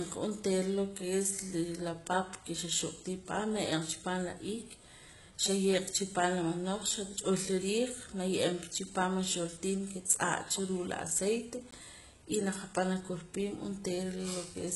onteera lo ke es la paapa ke xaxuq'tii paam maye'em qa chipaam la iik xaye'qa chipaam la maloj xach'ula riij naye'eem pa chipaam la xortiin ke tz'aa' cha ruu' la aceite y naqapam nakorpiim onteera lo ke es